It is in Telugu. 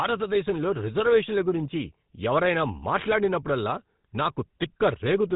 భారతదేశంలో రిజర్వేషన్ల గురించి ఎవరైనా మాట్లాడినప్పుడల్లా నాకు తిక్క రేగుతుంది.